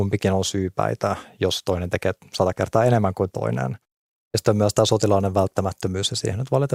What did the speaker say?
kumpikin on syypäitä, jos toinen tekee sata kertaa enemmän kuin toinen. Ja sitten myös tämä sotilaallinen välttämättömyys ja siihen nyt